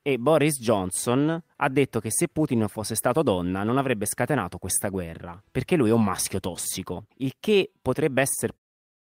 e Boris Johnson ha detto che se Putin fosse stato donna non avrebbe scatenato questa guerra, perché lui è un maschio tossico, il che potrebbe essere pur vero